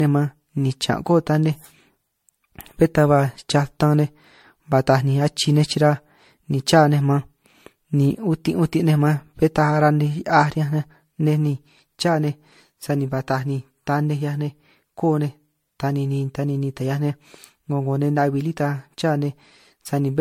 nej man ni chiñan' koo tanej bé ta ba chatan nej ba taaj ni achi nej chira ni cha nej man, ni utin' utin' nej man bé taj ara nej hia'aj riñanj nej ni cha nej sani ba taaj, ni tanej 'hiaj nej koo nej ta ninin ta ninin ta 'hiaj nej 'ngo 'ngo nej na'bi lí ta cha nej, sani bé